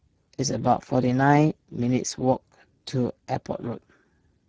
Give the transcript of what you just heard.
it's about forty nine minutes' walk to Airport Road